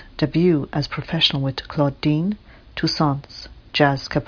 debut as professional with Claudin Toussaint's Jazz